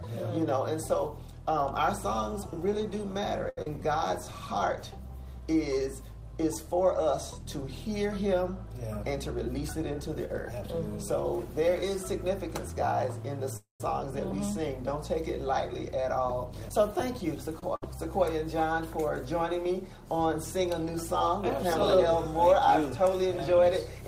Yeah. You know, and so um, our songs really do matter, and God's heart is is for us to hear him yeah. and to release it into the earth. Absolutely. So there is significance, guys, in the songs that mm-hmm. we sing. Don't take it lightly at all. Yeah. So thank you, Sequoya, Sequoya, and John, for joining me on Sing a New Song with Absolutely. Pamela L. Moore. I've totally enjoyed yes. it,